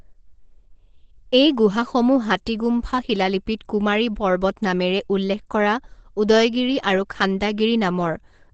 এই গুহাসমূহ হাতীগুম্ফা শিলালিপিত কুমাৰী পৰ্বত নামেৰে উল্লেখ কৰা উদয়গিৰি আৰু খাণ্ডাগিৰি নামৰ